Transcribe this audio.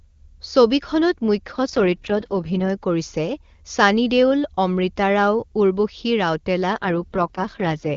ছবিখনত মূখ্য চৰিত্ৰত অভিনয় কৰিছে ছানী দেওল, অমৃতা ৰাও, উৰ্বশী ৰাউটেলা আৰু প্ৰকাশ ৰাজে।